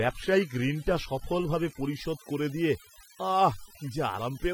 ব্যবসায়িক ঋণটা সফলভাবে পরিশোধ করে দিয়ে, আহ্, কী যে আরাম